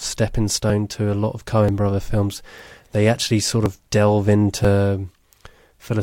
of stepping stone to a lot of Coen brother films. They actually sort of delve into